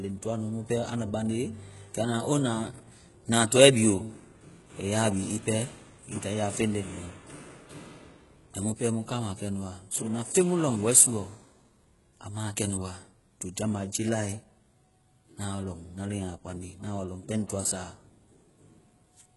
len toa nu mu pɛ anda bande, kɛ anda-o na. Na tɔɛ bi o. Kɛ ya bi ii pɛ. Ii ta ii ya feŋ len lɔŋ. And mu pɛɛ, mu kama kɛnu wa. So na feŋ mu lɔŋ wɛsuuɔ, a ma kɛnnu wa. Jojamba jelae! Na wa lɔŋ. Na leŋ a kpandi. Na wa lɔŋ pɛŋ ŋ toa sa.